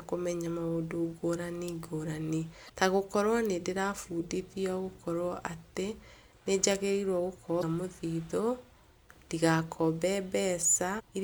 kũmenya maũndũ ngũrani ngũrani, ta gũkorwo nĩ ndĩrabundithio gũkorwo atĩ, nĩnjagĩrĩirwo gũkorwo mũthithũ, ndigakombe mbeca